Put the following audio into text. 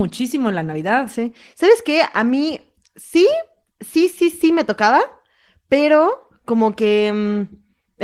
muchísimo en la Navidad. Sí. ¿Sabes qué? A mí sí, sí, sí, sí me tocaba, pero como que mm,